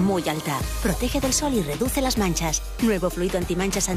muy alta. Protege del sol y reduce las manchas. Nuevo fluido antimanchas